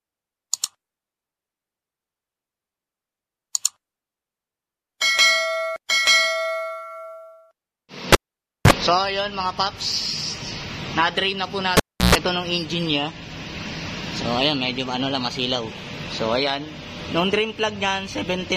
So ayun mga paps, na-drain na po natin ito nung engine niya. So ayan, medyo ano lang masilaw. So ayan, Nung drain plug niyan, 17mm